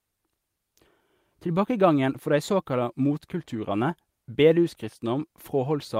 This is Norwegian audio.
Tilbakegangen for dei såkalla motkulturane (bedehuskristendom, fråhaldssak